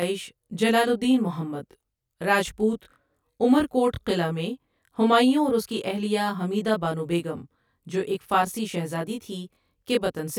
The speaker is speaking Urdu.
جلال الدین محمد، راجپوت عمرکوٹ قلعہ میں ہمایوں اور اس کی اہلیہ حمیدہ بانو بیگم، جو ایک فارسی شہزادی تھی، کے بطن سے